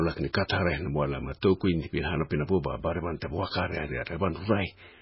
tolak ni kat haraeh ne mua lam a toukui ni han a pinapo ba barevan te boak hare re a revan u raeh,